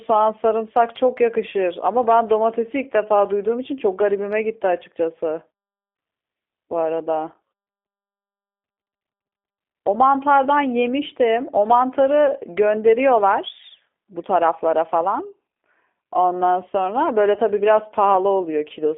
soğan sarımsak çok yakışır. Ama ben domatesi ilk defa duyduğum için çok garibime gitti açıkçası bu arada. O mantardan yemiştim. O mantarı gönderiyorlar bu taraflara falan. Ondan sonra böyle tabii biraz pahalı oluyor kilosu.